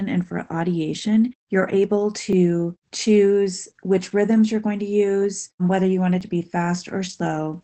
and for audiation. You're able to choose which rhythms you're going to use, whether you want it to be fast or slow,